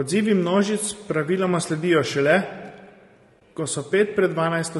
Odzivi množic praviloma sledijo šele, ko so pet pred dvanajsto